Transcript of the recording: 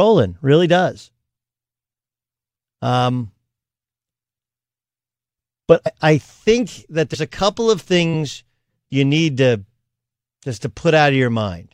rolling. Really does. Um, but I think that there's a couple of things you need to just to put out of your mind.